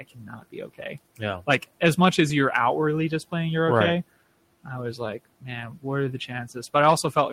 cannot be okay." Yeah. Like as much as you're outwardly displaying you're okay, right. I was like, "Man, what are the chances?" But I also felt